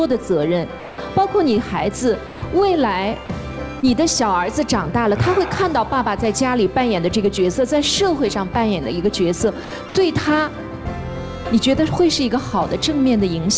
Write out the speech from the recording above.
的责任，包括你孩子未来。你的小儿子长大了，他会看到爸爸在家里扮演的这个角色，在社会上扮演的一个角色，对他，你觉得会是一个好的正面的影